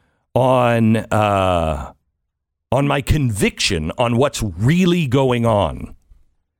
on uh, on my conviction on what's really going on.